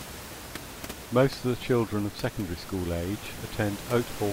Most of the children of secondary-school age attend Oathall